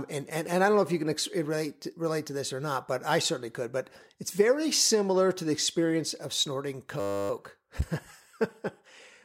and, and, and I don't know if you can ex- relate, relate to this or not, but I certainly could. But it's very similar to the experience of snorting Coke.